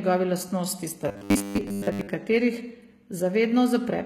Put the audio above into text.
njegovi lastnosti sta tisti, zaradi katerih za vedno zapre